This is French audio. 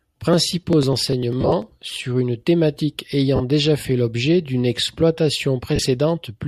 Principaux enseignements sur une thématique ayant déjà fait l’objet d’une exploitation précédente plus